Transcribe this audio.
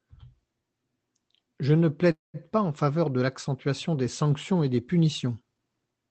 Je ne plaide pas en faveur de l’accentuation des sanctions et des punitions.